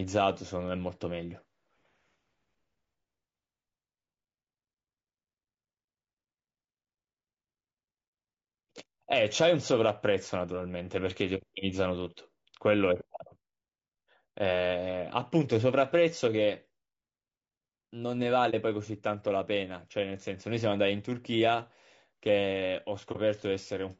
organizzato, secondo me è molto meglio. Eh, c'hai un sovrapprezzo naturalmente perché ti organizzano tutto. Quello è... Eh, appunto, sovrapprezzo che non ne vale poi così tanto la pena, cioè nel senso noi siamo andati in Turchia che ho scoperto essere un